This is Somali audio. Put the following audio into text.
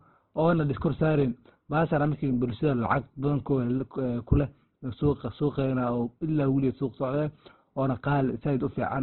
oo bulshada lacag kuleh oo suqedha aad u fican ila waligis oona qali ah